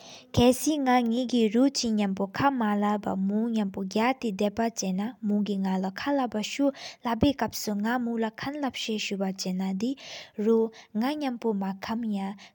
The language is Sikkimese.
མེས་ཅིག་ལྷམ་ཁ་དགུ་བཻ་ཀབ་སུ་ཧ་ཏུ་ཀམ། གོ་ཧུང་ཧོ་ཌེ་གི་ཨོ་ན། གེ་སེཡ། གེ་བོ་ཆམ་གི་ཨོ་ན་གི་མེས་དེ་ཆུ་གི། ཁུ་ལོ་ཐུ་ཏེ་གི་མན་ཁང་། ཁེག་སེ། མང་ཁང་ཐེ་དེ་ བུང་ཏེ་ཅིག་ཀ་ཁུ། མེག་ག་ཤེ་མེ་ག་ཤེ་ཏི་གི་ཁུ་ལུག་ཏེ་གི། ཕ་ཏ་ ཆུ་ཏ་ཏེ་ཨོ་ན།